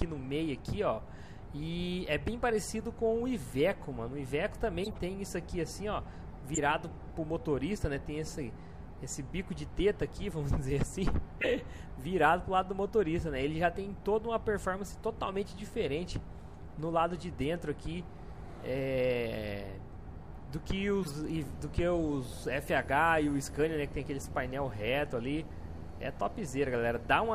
no meio aqui, ó. E é bem parecido com o Iveco, mano. O Iveco também tem isso aqui assim, ó. Virado pro motorista, né? Tem esse esse bico de teta aqui, vamos dizer assim, virado pro lado do motorista, né? Ele já tem toda uma performance totalmente diferente no lado de dentro aqui é, do que os do que os FH e o Scania, né, que tem aqueles painel reto ali. É topzera, galera. Dá